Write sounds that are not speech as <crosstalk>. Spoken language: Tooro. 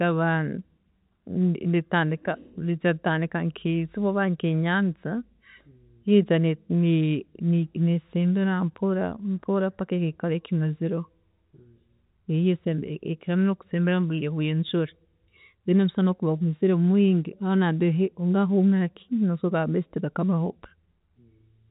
abaana ri- ritandika rijandika nkaiziba oba nkenyanja, yeija nesembera mpora mpora paka obu ekakimazireho, iyo sembera iyo ekira muno kusembera mubwiire bwenjura, then omusana obu gukuba gwiizire mwiingi, aho <unintelligible> eri nosobola kugamba ahari best tigakabahoga